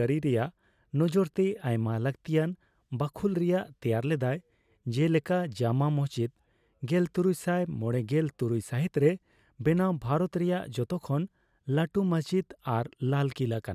ᱠᱟᱹᱨᱤ ᱨᱮᱭᱟᱜ ᱱᱚᱡᱚᱨ ᱛᱮ ᱟᱭᱢᱟ ᱞᱟᱹᱠᱛᱤᱭᱟᱱ ᱵᱟᱹᱠᱷᱩᱞ ᱨᱮᱭᱟᱜ ᱛᱮᱭᱟᱨ ᱞᱮᱫᱟᱭ, ᱡᱮᱞᱮᱠᱟ ᱡᱟᱢᱟ ᱢᱚᱥᱡᱤᱛ, ᱜᱮᱞᱛᱩᱨᱩᱭᱥᱟᱭ ᱢᱚᱲᱮᱜᱮᱞ ᱛᱩᱨᱩᱭ ᱥᱟᱹᱦᱤᱛ ᱨᱮ ᱵᱮᱱᱟᱣ ᱵᱷᱟᱨᱚᱛ ᱨᱮᱭᱟᱜ ᱡᱚᱛᱚᱠᱷᱚᱱ ᱞᱟᱹᱴᱩ ᱢᱚᱥᱡᱤᱛ ᱟᱨ ᱞᱟᱞ ᱠᱤᱞᱟ